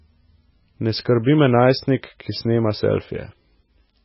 Ne skrbi me najstnik, ki snema selfije.